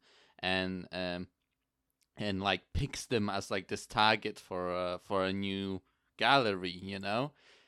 and um and like picks them as like this target for uh, for a new gallery you know